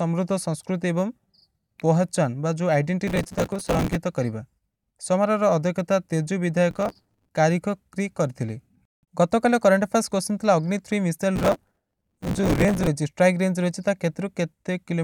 ସମୃଦ୍ଧ ସଂସ୍କୃତି ଏବଂ ପହଚାନ ବା ଯେଉଁ ଆଇଡ଼େଣ୍ଟି ରହିଛି ତାକୁ ସଂରକ୍ଷିତ କରିବା ସମାରୋହର ଅଧ୍ୟକ୍ଷତା ତେଜୁ ବିଧାୟକ କାରିଖ କ୍ରିକ୍ କରିଥିଲେ ଗତକାଲି କରେଣ୍ଟ ଆଫେୟାର୍ସ କ୍ୱେଶ୍ଚନ୍ ଥିଲା ଅଗ୍ନି ଥ୍ରୀ ମିସାଇଲ୍ର ଯେଉଁ ରେଞ୍ଜ ରହିଛି ଷ୍ଟ୍ରାଇକ୍ ରେଞ୍ଜ ରହିଛି ତା କେତେରୁ କେତେ